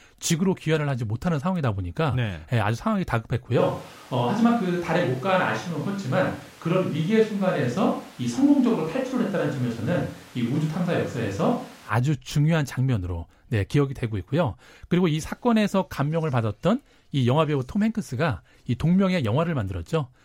지구로 귀환을 하지 못하는 상황이다 보니까 네. 예, 아주 상황이 다급했고요. 어, 하지만 그 달에 못 가는 아쉬움은 컸지만 그런 위기의 순간에서 이 성공적으로 탈출을 했다는 점에서는 이 우주 탐사 역사에서 아주 중요한 장면으로 네, 기억이 되고 있고요. 그리고 이 사건에서 감명을 받았던 이 영화배우 톰 행크스가 이 동명의 영화를 만들었죠.